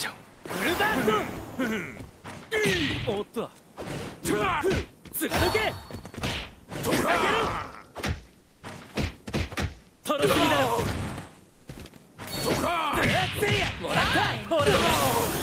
たほら